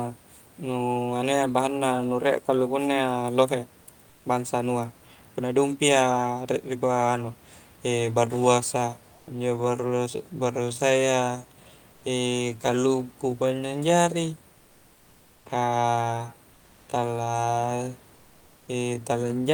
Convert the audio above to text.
nu nganua bahanna nu riek a kalukunna iya lohe bangsa anua punna dumpiya rie rikua anu baruasa anjo barua-baruasayya kalukupa anjona na anjari ka tala tala anjari